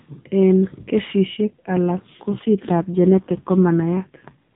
Eng' kesisiek alak kosit ab genetic komanaiyat